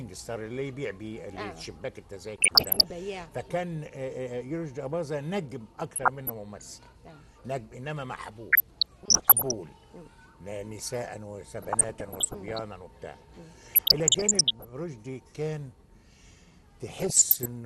ستار اللي يبيع بيه آه. شباك التذاكر نجم بياع فكان آه، آه، آه، يورج اباظه نجم اكثر منه ممثل آه. نجم انما محبوب م. مقبول م. نساء وسبنات وصبيانا وبتاع الى جانب رشدي كان تحس انه